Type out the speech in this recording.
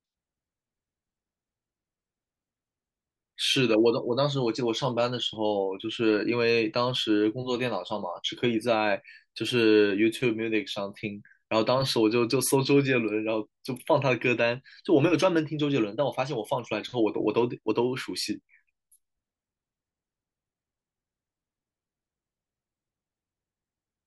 是的，我当我当时我记得我上班的时候，就是因为当时工作电脑上嘛，是可以在就是 YouTube Music 上听，然后当时我就就搜周杰伦，然后就放他的歌单，就我没有专门听周杰伦，但我发现我放出来之后，我都我都我都熟悉。